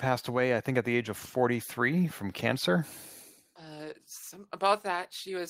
passed away, I think, at the age of 43 from cancer. Uh, some, about that, she was